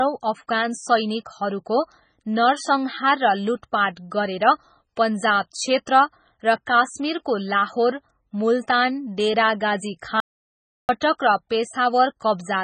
अफगान सैनिकहरूको नरसंहार र लुटपाट गरेर पन्जाब क्षेत्र र काश्मीरको लाहोर, मुल्तान, डेरा गाजी खान, अटक र पेसावर कब्जा